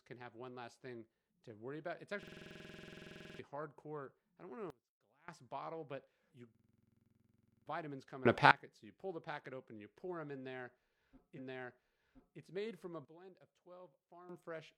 can have one last thing to worry about. It's actually hardcore, I don't know if it's glass bottle, but you vitamins come in a packet. So you pull the packet open, you pour them in there it's made from a blend of 12 farm fresh